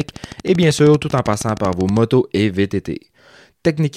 et bien sûr tout en passant par vos motos et VTT. Technicam